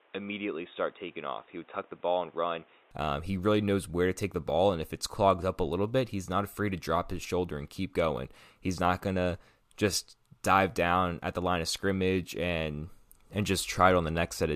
immediately start taking off. He would tuck the ball and run, um, he really knows where to take the ball, and if it's clogged up a little bit, he's not afraid to drop his shoulder and keep going. He's not gonna just dive down at the line of scrimmage and and just try it on the next set of